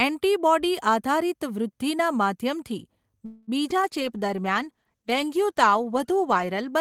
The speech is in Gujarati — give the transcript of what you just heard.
એન્ટિબોડી આધારિત વૃદ્ધિના માધ્યમથી બીજા ચેપ દરમિયાન ડેન્ગ્યુ તાવ વધુ વાયરલ